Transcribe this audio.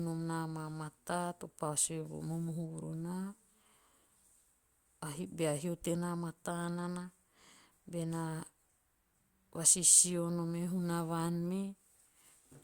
nom na amaa mataa to pa sue momohu vuru naa. bea hio tenaa mataa nana. bena vasisio nom e hunavan me.